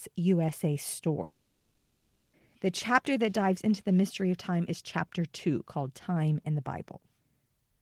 USA store. The chapter that dives into the mystery of time is chapter 2 called Time in the Bible.